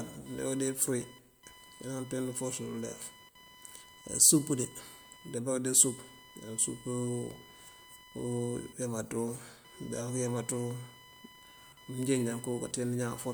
já ngëënde fëruwí jánon ţeendú uforësa dí ulef. Ná súpëëndí, andeempaŋ pëëndee súp, ne usúp wúyamaţúu ne mëëndenk wuyamaţúu mëënjeej mooko káanţeend iñaan uforësá